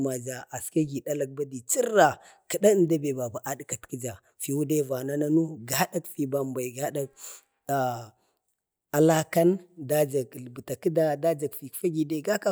gəmaja askegi dalak bade chirra kəda əmdabe a dehatkəja. fiu dai babu nanu gadak fi bambai gadak ajakan, dajak takəda dajak gakaku